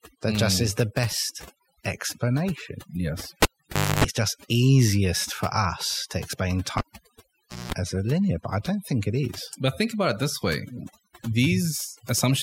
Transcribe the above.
that mm. just is the best explanation. Yes. it's just easiest for us to explain time as a linear, but I don't think it is. But think about it this way: these assumption